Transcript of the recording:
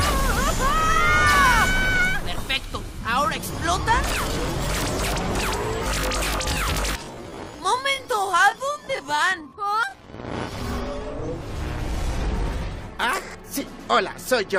van? ¿Ah? ¿Ah? Sí, hola, soy